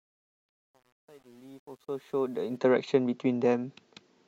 the footage from inside the lift also showed the interaction between them